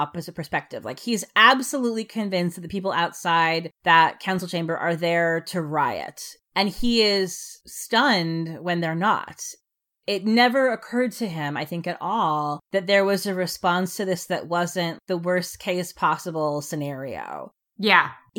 opposite perspective. Like he's absolutely convinced that the people outside that council chamber are there to riot. And he is stunned when they're not it never occurred to him, I think, at all that there was a response to this that wasn't the worst case possible scenario. Yeah.